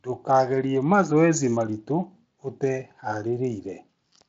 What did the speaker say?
Ndũkageria mazoezi maritũ ũteharĩrĩire